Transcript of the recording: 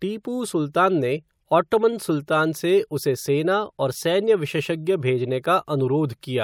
टीपू सुल्तान ने ओट्टोमान सुल्तान से उसे सेना और सैन्य विशेषज्ञ भेजने का अनुरोध किया।